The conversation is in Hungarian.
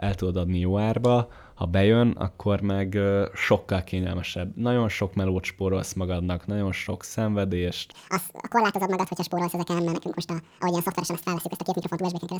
el tudod adni jó árba, ha bejön, akkor meg sokkal kényelmesebb. Nagyon sok melót spórolsz magadnak, nagyon sok szenvedést, az, a korlátozod magad, hogyha spórolsz ezeken, mert nekünk most a ahogy ilyen szoftveresen ezt felveszük, ezt a két mikrofont USB-ken